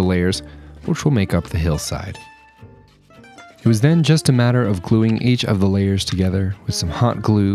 layers which will make up the hillside. It was then just a matter of gluing each of the layers together with some hot glue